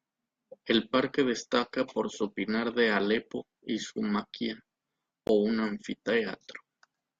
El parque destaca por su pinar de Aleppo y su maquia o un anfiteatro.